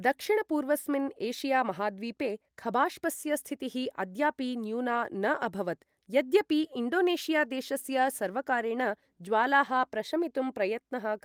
दक्षिणपूर्वस्मिन् Asia महाद्वीपे खबाष्पस्य स्थितिः अद्यापि न्यूना न अभवत्, यद्यपि इण्डोनेशिया देशस्य सर्वकारेण ज्वालाः प्रशमितुं प्रयत्नः